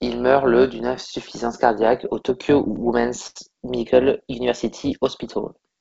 Il meurt le d'une insuffisance cardiaque au Tokyo Women's Medical University Hospital.